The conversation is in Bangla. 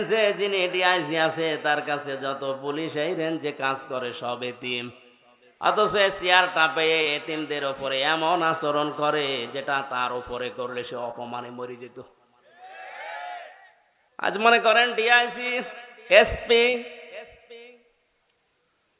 রেঞ্জে যিনি ডিআইজি আছে তার কাছে যত পুলিশ এই রেঞ্জে কাজ করে সব এতিম অথচ চেয়ার টাপে এতিমদের ওপরে এমন আচরণ করে যেটা তার ওপরে করলে সে অপমানে মরে যেত আজ মনে করেন ডিআইসি এসপি